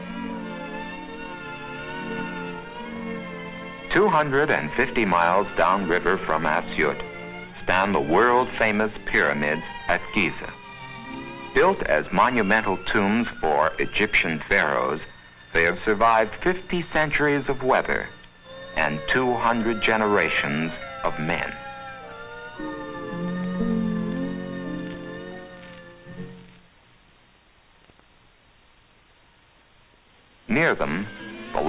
250 miles downriver from Asyut stand the world-famous pyramids at Giza. Built as monumental tombs for Egyptian pharaohs, they have survived 50 centuries of weather and 200 generations of men. Near them,